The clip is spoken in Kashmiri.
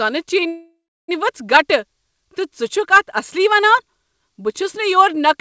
سۄنہٕ چینہ ؤژھ گلٹھ، تہٕ ژٕ چھکھٕ اتھ اصلی ونان؟ بہٕ چھس نہٕ یور نقلی